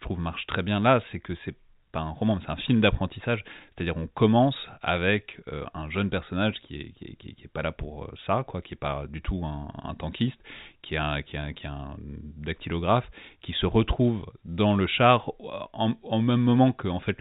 trouve marche très bien là, c'est que c'est pas un roman, mais c'est un film d'apprentissage. C'est-à-dire on commence avec euh, un jeune personnage qui est, qui est, pas là pour euh, ça, quoi, qui est pas du tout un, tankiste, qui est un, qui, est qui dactylographe, qui se retrouve dans le char euh, en, en même moment que en fait